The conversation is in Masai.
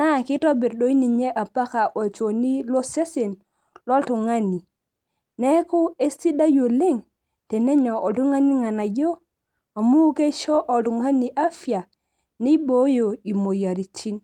naa kitobir doi ninye mpaka olchoni losesen lolltungani, neeku eisidai oleng teneya oltungani irnganayio amu kisho oltungani afia nibooyo oltungani moyiaritin.